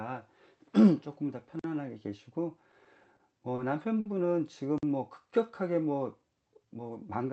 조금 더 편안하게 계시고 어, 남편분은 지금 뭐 급격하게 뭐, 뭐, 망가,